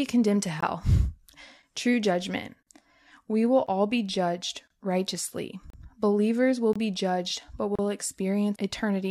condemned to hell. True judgment. We will all be judged righteously. Believers will be judged, but will experience eternity